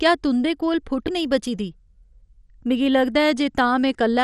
क्या तुं'दे कोल फुटबाल नेईं बची दी ? मिगी लगदा ऐ जे तां में कल्लै